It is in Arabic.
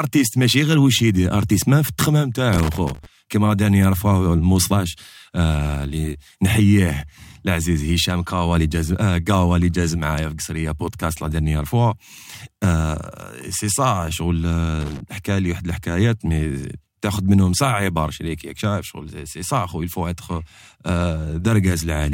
ارتيست ماشي غير واش يدير ارتيست ما في التخمام تاعو خو كيما داني يعني فوا الموصلاج آه، اللي نحييه العزيز هشام كاوا اللي جاز آه، كاوا اللي جاز معايا في قصريه بودكاست لا دانيير فوا سي صا شغل آه، حكى لي واحد الحكايات مي تاخذ منهم ساعه عبار شريك ياك شايف شغل سي صا خو الفو اتخ دركاز لعليك